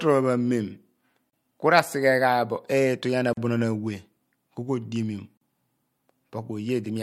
kotrobo amem kurasigh eghen so iitughian abunon awe ku ku odieom. opi ko oye di mi